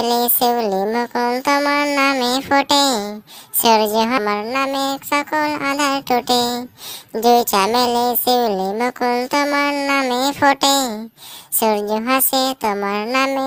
শিউলি মুকুল তোমার নামে ফোটে সূর্য তোমার নামে সকল আধার টুটে দুই চামেলি শিউলি মুকুল তোমার নামে ফোটে সূর্য হাসে তোমার নামে